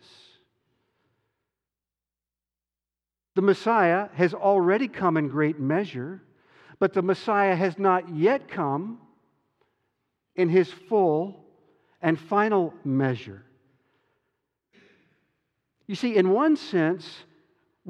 The Messiah has already come in great measure, but the Messiah has not yet come in his full and final measure. You see, in one sense,